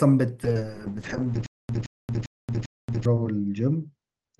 اصلا بت... بتحب والجيم